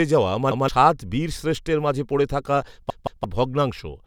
হয়ে যাওয়া মানে সাত বীরশ্রেষ্টর মাঝে পড়ে থাকা পাথরের ভগ্নাঙশ